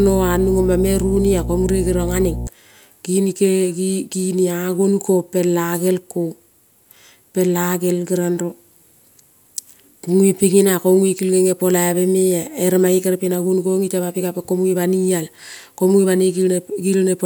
noanong amame ronia ko mure gerong anen kinike gi kini agonu kong pela gel kong. Pela gel gerong rong onga pegina ko onge kilnge nge polaive mea. ere mae kere pena gonu kong itema pikapeng ko muge banial ko munge banoi gilne, gilne